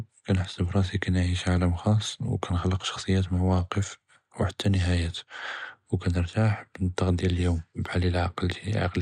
כנחס בראסי נעיש עאלם ח׳אס, וכנخلق שכ׳סיאת ומואקפ, וכנרג׳ע אטקא דיאל ליום, עקלכ